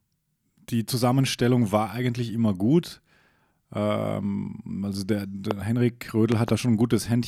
die Zusammenstellung war eigentlich immer gut. Ähm, also der, der Henrik Rödel hat da schon ein gutes